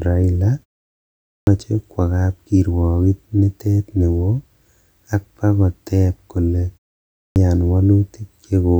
raila kowendii